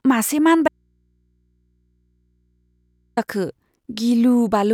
मासे मानबायग्रा जाखो, गिलुबालु!